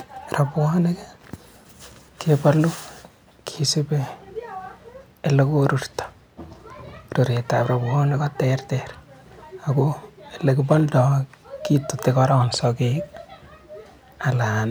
Robwonik kebolu kisibi elekorurto, ruretab robwonik koterter, ako elekiboldo kituti korong sokek alan